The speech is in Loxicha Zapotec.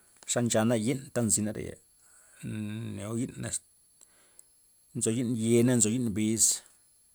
xa nchana yi'nta nzyna reya, mneo yi'n es, nzo yi'n ye' na nzo yi'n biz,